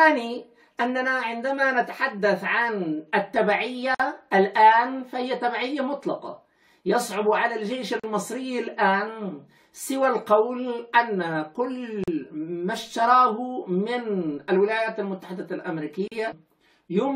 الثاني أننا عندما نتحدث عن التبعية الآن فهي تبعية مطلقة يصعب على الجيش المصري الآن سوى القول أن كل ما اشتراه من الولايات المتحدة الأمريكية